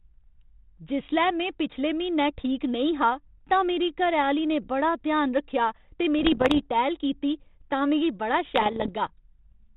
जिसलै में पिछले म्हीनै ठीक नेईं हा तां मेरी घरैआह्ली ने बड़ा ध्यान रक्खेआ ते मेरी बड़ी टैह्ल कीती तां मिगी बड़ा शैल लग्गा।